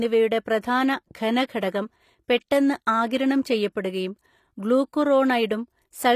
എന്നിവയുടെ പ്രധാന ഘനഘടകം പെട്ടെന്ന് ആഗിരണം ചെയ്യപ്പെടുകയും ഗ്ലൂക്കുറോണൈഡും